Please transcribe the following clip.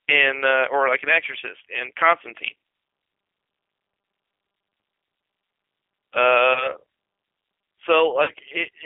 in uh, or like an exorcist in Constantine. Uh, So like it,